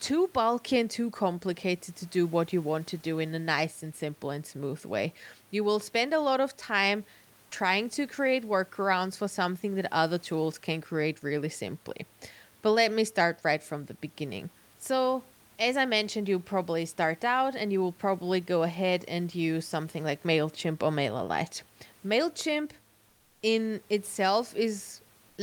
too bulky and too complicated to do what you want to do in a nice and simple and smooth way. You will spend a lot of time trying to create workarounds for something that other tools can create really simply. But let me start right from the beginning. So, as I mentioned, you probably start out and you will probably go ahead and use something like MailChimp or MailerLite. MailChimp in itself is